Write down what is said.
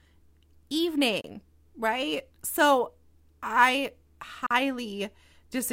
evening, right? So, I highly